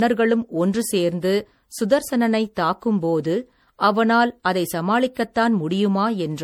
மன்னர்களும் ஒன்று சேர்ந்து சுதர்சனனை தாக்கும் போது அவனால் அதை சமாளிக்கத்தான் முடியுமா